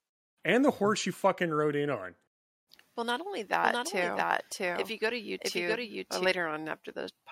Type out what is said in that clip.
And the mm. horse you fucking rode in on. Well, not only that, too. If you go to YouTube uh, later on after the